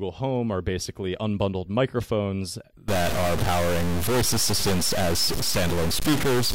Home are basically unbundled microphones that are powering voice assistants as standalone speakers.